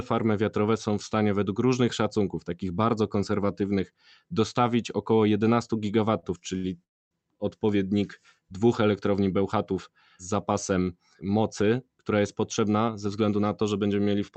farmy wiatrowe są w stanie według różnych szacunków, takich bardzo konserwatywnych, dostawić około 11 gigawatów, czyli odpowiednik dwóch elektrowni Bełchatów z zapasem mocy, która jest potrzebna ze względu na to, że będziemy mieli w